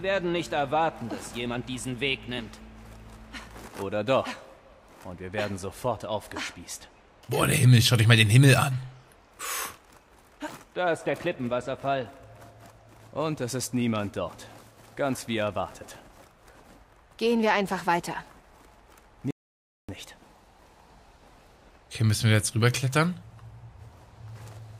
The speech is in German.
werden nicht erwarten, dass jemand diesen Weg nimmt. Oder doch. Und wir werden sofort aufgespießt. Boah, der Himmel, schaut euch mal den Himmel an. Puh. Da ist der Klippenwasserfall. Und es ist niemand dort. Ganz wie erwartet. Gehen wir einfach weiter. Mir nicht. Okay, müssen wir jetzt rüberklettern?